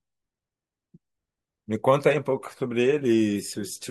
Me conta aí um pouco sobre ele e se você tiver